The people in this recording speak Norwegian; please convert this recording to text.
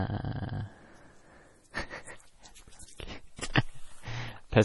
Pause.